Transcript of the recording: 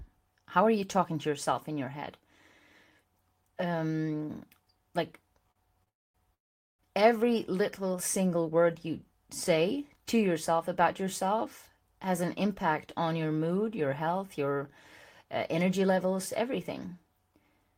how are you talking to yourself in your head? Um, like every little single word you say to yourself about yourself has an impact on your mood, your health, your uh, energy levels, everything.